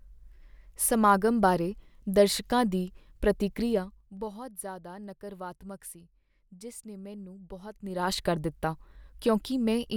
ਸਮਾਗਮ ਬਾਰੇ ਦਰਸ਼ਕਾ ਦੀ ਪ੍ਰਤੀਕੀਰਿਆ ਬਹੁਤ ਜ਼ਿਆਦਾ ਨਕਰਵਾਤਮਕ ਸੀ, ਜਿਸ ਨੇ ਮੈਨੂੰ ਬਹੁਤ ਨਿਰਾਸ਼ ਕਰ ਦਿੱਤਾ ਕਿਉਂਕਿ ਮੈਂ